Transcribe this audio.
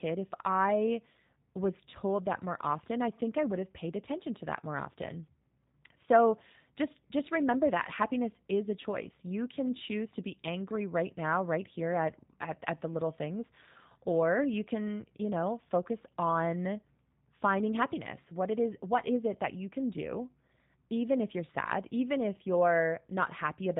kid, if I was told that more often, I think I would have paid attention to that more often. So just just remember that happiness is a choice. You can choose to be angry right now, right here at at, at the little things, or you can, you know, focus on finding happiness. What it is what is it that you can do, even if you're sad, even if you're not happy about